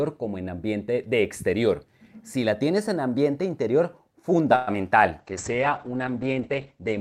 como en ambiente de exterior. Si la tienes en ambiente interior, fundamental que sea un ambiente de